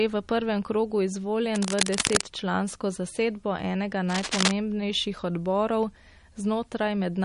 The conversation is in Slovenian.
v prvem krogu izvoljen v desetčlansko zasedbo enega najpomembnejših odborov znotraj